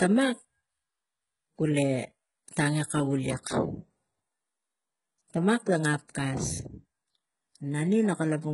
tamak gul eh tang eh kavulik tamak ga hapkas naniu nak kalapang